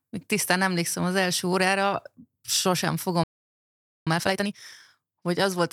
Még tisztán emlékszem az első órára, sosem fogom elfelejteni, hogy az volt